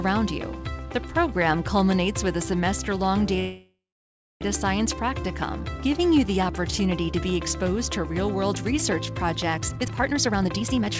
around you. The program culminates with a semester long data science practicum, giving you the opportunity to be exposed to real world research projects with partners around the DC metro